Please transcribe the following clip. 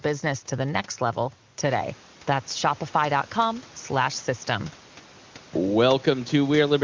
business to the next level today. That's shopify.com/system. Welcome to We Are